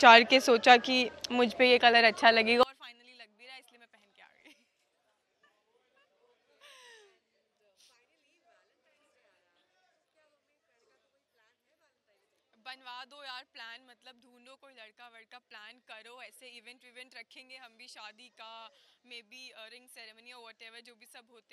विचार के सोचा कि मुझ पे ये कलर अच्छा लगेगा और फाइनली लग भी रहा है इसलिए मैं पहन के आ गई बनवा दो यार प्लान मतलब ढूंढो कोई लड़का वड़का प्लान करो ऐसे इवेंट विवेंट रखेंगे हम भी शादी का मे बी रिंग सेरेमनी और वट जो भी सब होते